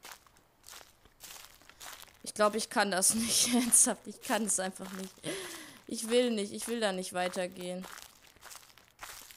Ich glaube, ich kann das nicht. Ernsthaft, ich kann es einfach nicht. Ich will nicht. Ich will da nicht weitergehen.